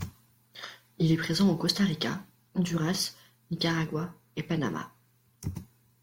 Il est présent au Costa Rica, Honduras, Nicaragua et Panama.